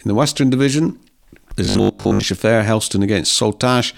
In the Western Division, there's an all Cornish affair, Helston against Saltash.